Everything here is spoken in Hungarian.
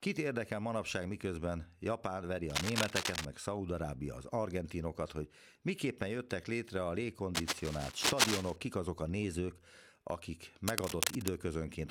Kit érdekel manapság, miközben Japán veri a németeket, meg Szaudarábia az argentinokat, hogy miképpen jöttek létre a légkondicionált stadionok, kik azok a nézők, akik megadott időközönként